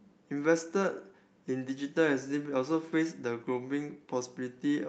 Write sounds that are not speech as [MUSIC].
investor in digital [UNINTELLIGIBLE] also face the growing possibility